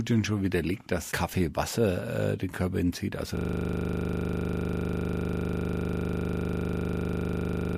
Studien schon widerlegt, dass Kaffee Wasser äh, den Körper entzieht. Also